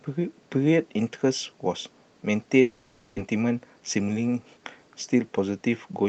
period interest was maintained sentiment seemingly still positive going